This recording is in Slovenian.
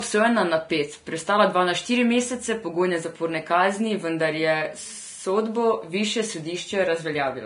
obsojena na pet, preostala dva na štiri mesece pogojne zaporne kazni, vendar je sodbo višje sodišče razveljavilo.